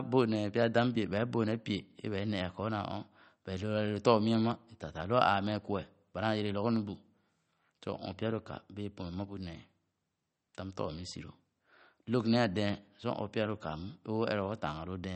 bō-nee, pya dam'bie, ba'e bōō nee pie é ba'e neh ā kɔ o'naa ɔn. but, ō we lōō tórmii amà, taa'taa lō a'āā mēē kweh, ba naa yere bgs nu bu, sah o'-ɔn pya li kā, bēē pōmeh mà bu nēe. T am tormii si lō. lōz nee a'deēn sor o'-ɔn pya lō kā'm, oo' ere lɔzɔ taazhàn lōō deēn